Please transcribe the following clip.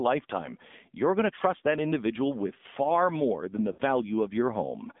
lifetime, you're going to trust that individual with far more than the value of your home.